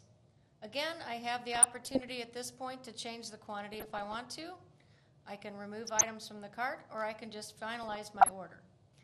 Again, I have the opportunity at this point to change the quantity if I want to. I can remove items from the cart or I can just finalize my order.